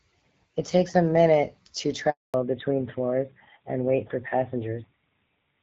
It takes a minute to travel between floors and wait for passengers.